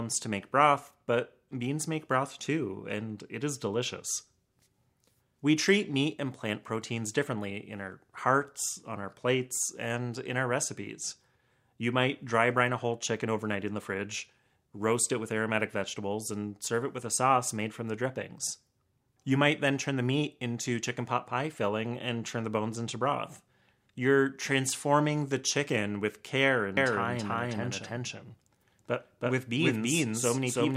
bones to make broth, but beans make broth too, and it is delicious. We treat meat and plant proteins differently in our hearts, on our plates, and in our recipes. You might dry brine a whole chicken overnight in the fridge, roast it with aromatic vegetables, and serve it with a sauce made from the drippings. You might then turn the meat into chicken pot pie filling and turn the bones into broth. You're transforming the chicken with care and time and attention. But with beans, so many people